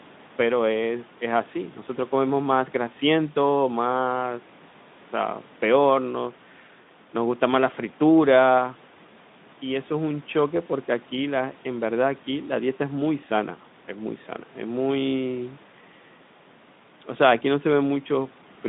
pero es, es así. Nosotros comemos más grasiento, más, o sea, peor, no, nos gusta más la fritura y eso es un choque porque aquí, la, en verdad, aquí la dieta es muy sana, es muy sana, es muy o sea, aquí no se ven mucho